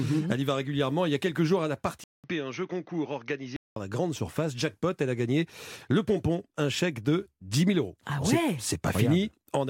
Mhm. Elle y va régulièrement. Il y a quelques jours, elle a participé à un jeu concours organisé par la grande surface. Jackpot, elle a gagné le pompon, un chèque de 10 000 euros. Ah ouais C'est pas fini en